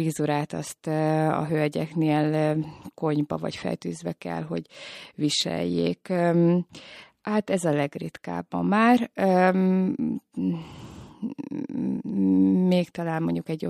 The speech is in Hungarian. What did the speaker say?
frizurát azt a hölgyeknél konyba vagy feltűzve kell, hogy viseljék. Hát ez a legritkább ma már. Még talán mondjuk egy